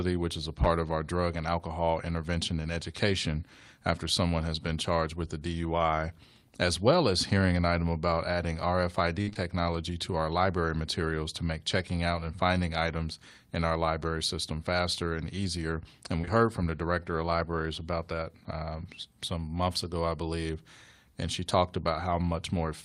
which is a part of our drug and alcohol intervention and education after someone has been charged with a DUI, as well as hearing an item about adding RFID technology to our library materials to make checking out and finding items in our library system faster and easier. And we heard from the director of libraries about that um, some months ago, I believe and she talked about how much more